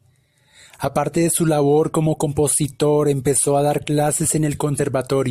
Aparte de su labor como compositor, empezó a dar clases en el Conservatorio.